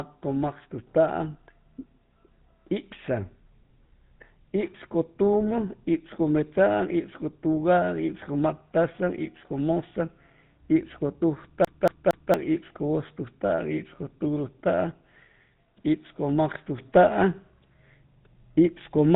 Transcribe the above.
macu macstusta'an, iban, ibscu tumu, ibscu metsaan, ibscu tuga'an, ibscu mactasa'an, ibscu musan, ibscu tujta'an, ibscu wustustaan, ibscu turugustaan, ibscu macstustaan, ibscu